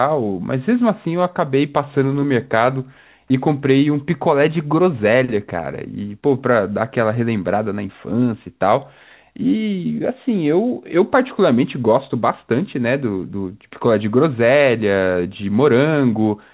tal, mas mesmo assim eu acabei passando no mercado e comprei um picolé de groselha, cara. E, pô, pra dar aquela relembrada na infância e tal. E, assim, eu, eu particularmente gosto bastante, né, do, do de picolé de groselha, de morango,